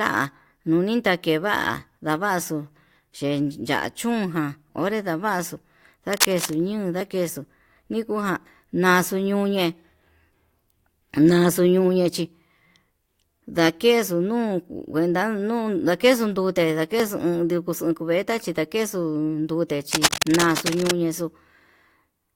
xula'a nunin ndakeva'a ndavaxu xin yan chún ján onré ndavaxu ndakexuu ñuu ndakexuu nikuan ndaxuu ñuñe naxuu ñuñe chí ndakexuu nuu ndeda nuu ndakexu nute, ndakexu kexu uun cubeta chi ndakexu ndute chí naxu ñunexo